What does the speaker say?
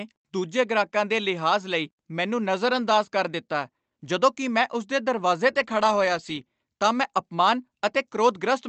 ਦੂਜੇ ਗ੍ਰਾਹਕਾਂ ਦੇ ਲਿਹਾਜ਼ ਲਈ ਮੈਨੂੰ ਨਜ਼ਰਅੰਦਾਜ਼ ਕਰ ਦਿੱਤਾ ਜਦੋਂ ਕਿ ਮੈਂ ਉਸ ਦੇ ਦਰਵਾਜ਼ੇ 'ਤੇ ਖੜਾ ਹੋਇਆ ਸੀ ਤਾਂ ਮੈਂ ਅਪਮਾਨ ਅਤੇ ਕ੍ਰੋਧਗ੍ਰਸਤ